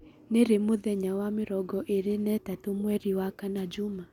Nĩ ri mũthenya wa mĩrongo ĩĩrĩ na ĩtatũ mweri wa kana juma